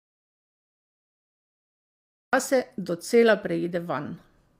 vase, docela preide vanj.